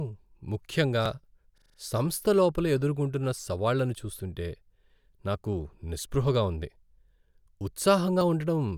ముఖ్యంగా సంస్థ లోపల ఎదుర్కొంటున్నసవాళ్ళను చూస్తుంటే నాకు నిస్పృహగా ఉంది, ఉత్సాహంగా ఉండడం